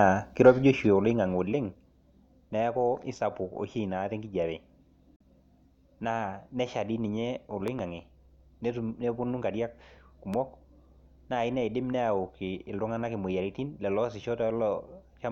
keiropiju oshi eloing'ang'e oleng, naaku isapuk oshi inakatai inkijepe, naa nesha dei ninye oloing'ang'e netum neponu inkariak kumok nai naidim neaki iltunganak imoyiaritin lelo oasisho to loo